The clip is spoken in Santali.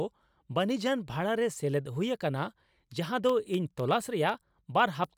ᱵᱟᱹᱱᱤᱡᱟᱱ ᱵᱷᱟᱲᱟᱨᱮ ᱥᱮᱞᱮᱫ ᱦᱩᱭ ᱟᱠᱟᱱᱟ ᱡᱟᱸᱦᱟ ᱫᱚ ᱤᱧ ᱛᱳᱞᱟᱥ ᱨᱮᱭᱟᱜ ᱵᱟᱨ ᱦᱟᱯᱛᱟ